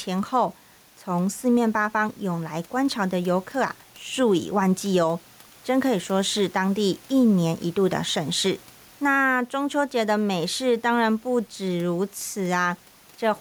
前后，从四面八方涌来观潮的游客啊，数以万计哦，真可以说是当地一年一度的盛事。那中秋节的美事当然不止如此啊，这